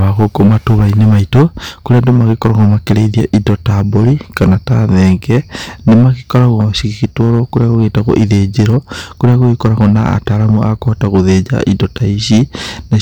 wa gũkũ matũra-inĩ maitũ, kũria andũ magĩkoragwo makĩrĩithia indo ta mbũri kana ta thenge nĩ magĩkoragwo cigĩgĩtwarwo kũrĩa gũgĩtagwo ithĩnjĩro kũrĩa gũgĩkoragwo na ataramu a kũhota gũthĩnja indo ta ici,